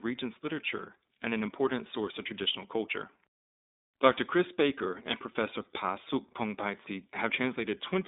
region's literature and an important source of traditional culture. Dr. Chris Baker and Professor Pasuk Phongpaichit have translated